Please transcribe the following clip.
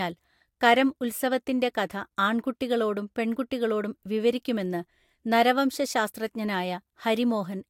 കരം ഉത്സവത്തിൻ്റെ കഥ ആൺകുട്ടികളോടും പെൺകുട്ടികളോടും വിവരിക്കുമെന്ന് നരവംശശാസ്ത്രജ്ഞനായ ഹരി മോഹൻ